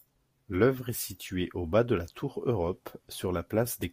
L'œuvre est située au bas de la tour Europe, sur la place des